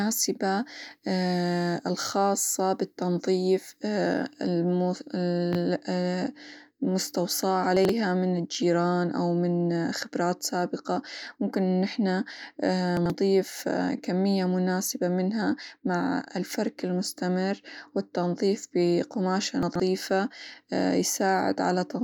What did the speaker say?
المناسبة الخاصة بالتنظيف المستوصاة عليها من الجيران، أو من خبرات سابقة ممكن نحنا نضيف كمية مناسبة منها مع الفرك المستمر، والتنظيف بقماشة نظيفة يساعد على